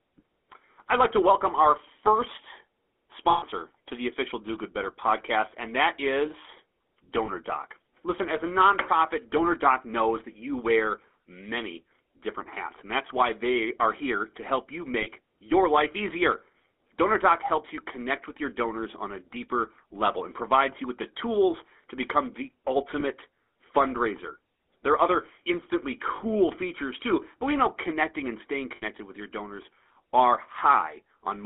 I'd like to welcome our first sponsor to the official Do Good Better podcast, and that is DonorDock. Listen, as a nonprofit, DonorDock knows that you wear many different hats, and that's why they are here to help you make your life easier. DonorDock helps you connect with your donors on a deeper level and provides you with the tools to become the ultimate fundraiser. There are other instantly cool features too, but we know connecting and staying connected with your donors are high on